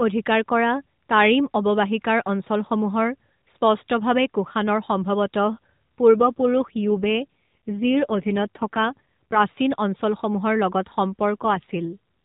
অধিকাৰ কৰা তাৰিম অৱবাহিকাৰ অঞ্চলসমূহৰ স্পষ্টভাৱে কুষাণৰ সম্ভৱতঃ পূৰ্বপুৰুষ য়ুৱে জীৰ অধীনত থকা প্ৰাচীন অঞ্চলসমূহৰ লগত সম্পৰ্ক আছিল।